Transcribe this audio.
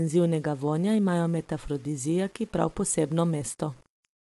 intenzivnega vonja imajo med afrodiziaki prav posebno mesto.